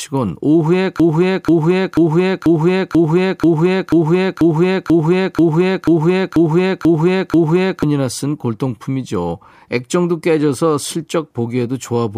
가시곤 오후에 5년이나 쓴 골동품이죠. 액정도 깨져서 슬쩍 보기에도 좋아